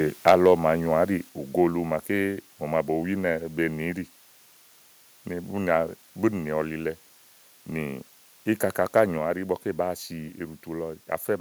alɔ màa nyoà à áɖì ùgo ulu màaké mò màa bo wuínɛ̀ be nìíɖì uni buni nyo aɖu búni nì ɔlilɛ nì íkaka ká nyòoà áɖi ígbɔ ké bàá si iɖutu lɔ afɛ́